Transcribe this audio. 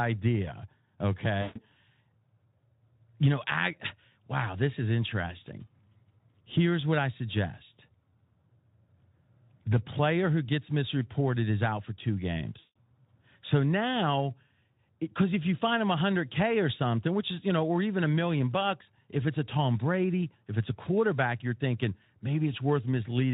idea okay you know i wow this is interesting here's what i suggest the player who gets misreported is out for two games so now because if you find him 100K or something, which is, you know, or even a million bucks, if it's a Tom Brady, if it's a quarterback, you're thinking maybe it's worth misleading